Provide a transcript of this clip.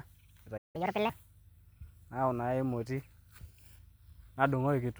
aitayu olpile, nayau naa emoti, nadung'oki